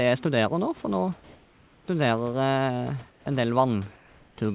det jeg studerer nå, for nå studerer jeg en del vannturbinfag.